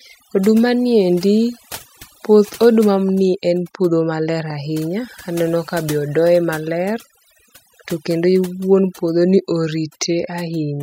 Oduma ni endi puoth oduma ni en puodho maler ahinya. Aneno ka be odoye maler kendo wuon puodho ni orite ahinya.